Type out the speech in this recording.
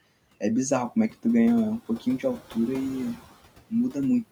é bizarro, como é que tu ganha um pouquinho de altura e muda muito.